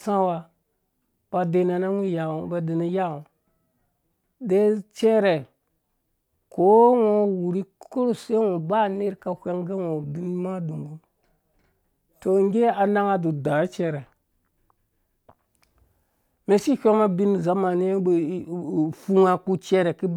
tsawa ba dena na awi iya ngɔ ba denani ya ngɔ de cɛrɛ ko ngo wurhi korhu se ngɔ ba nerha ka whɛng gɛ ngɔ wu ubina dungum tɔ nga ananga duda cɛrɛ men si whɛng mɛn ubin zamani wu mbi pfunga ku cɛrɛ ku ba